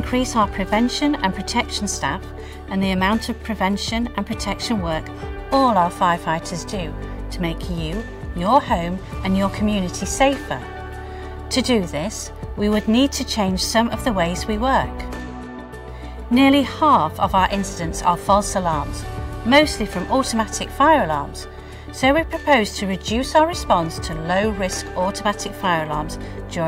increase our prevention and protection staff and the amount of prevention and protection work all our firefighters do to make you your home and your community safer. To do this, we would need to change some of the ways we work. Nearly half of our incidents are false alarms, mostly from automatic fire alarms, so we propose to reduce our response to low-risk automatic fire alarms during